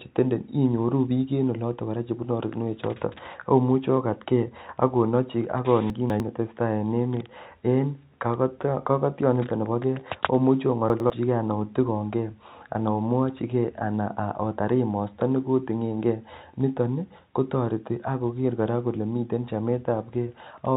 chu tenden inyoru bik en oloto koraa chebune ortinwechoton imuch okat kee ak onai kit netesee taa en emet en kokotioniton nibo kee omuche ongololjikee anan otikon kee ana omwochikee otar emosto nekotingengee niton kotoreti ak koker koraa kole miten chametab kee ak